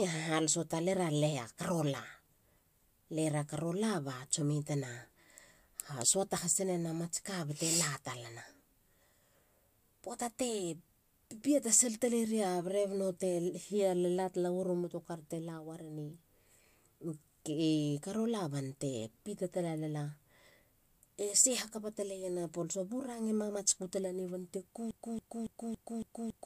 hahaloso talara lea- karola. Lera karola ba tsomi tena na suata hasene na mats ka bete latalana. Puata te pitasil taleria berebana non te hia lala waru motor kar tela tala wereni kei karola bante pitalala lala. e sei hakapa taleyena poloso. bo rangema matsku talanei. teku